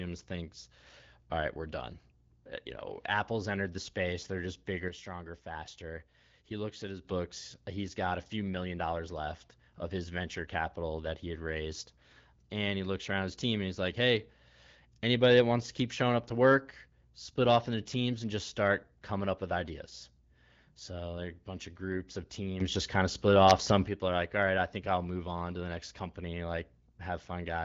Williams thinks, all right, we're done. Uh, you know, Apple's entered the space. They're just bigger, stronger, faster. He looks at his books. He's got a few million dollars left of his venture capital that he had raised and he looks around his team and he's like, hey, anybody that wants to keep showing up to work, split off into teams and just start coming up with ideas. So there are a bunch of groups of teams just kind of split off. Some people are like, all right, I think I'll move on to the next company. Like, have fun, guys,